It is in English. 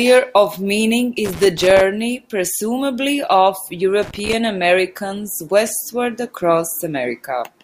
layer of meaning is the journey, presumably of European-Americans, westward across America.